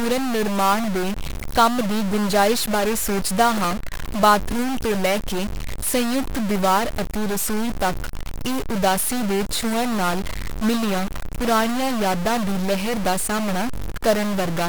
ਪੁਨਰ ਨਿਰਮਾਣ ਦੇ ਕੰਮ ਦੀ ਗੁੰਜਾਇਸ਼ ਬਾਰੇ ਸੋਚਦਾ ਹਾਂ ਬਾਥਰੂਮ ਤੋਂ ਲੈ ਕੇ ਸੰਯੁਕਤ ਦੀਵਾਰ ਅਤੇ ਰਸੋਈ ਤੱਕ ਇਹ ਉਦਾਸੀ ਦੇ ਛੂਹਣ ਨਾਲ ਮਿਲੀਆਂ ਪੁਰਾਣੀਆਂ ਯਾਦਾਂ ਦੀ ਲਹਿਰ ਦਾ ਸਾਹਮਣਾ ਕਰਨ ਵਰਗਾ